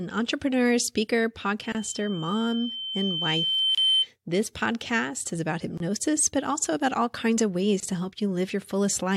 entrepreneur, speaker, podcaster, mom, and wife. This podcast is about hypnosis, but also about all kinds of ways to help you live your fullest